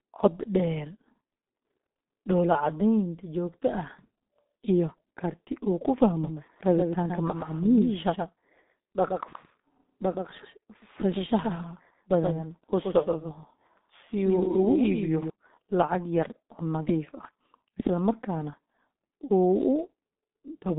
cod dheer, dhoolla-caddayn joogto ah, iyo karti uu ku fahmo rabitaanka macaamiisha dhaqsaha badan u socda, si uu ugu iibiyo lacag yar oo nadiif ah, isla markaana uu u